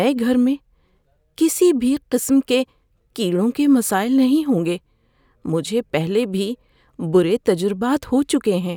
گھر میں کسی بھی قسم کے کیڑوں کے مسائل نہیں ہوں گے؛ مجھے پہلے بھی برے تجربات ہو چکے ہیں۔"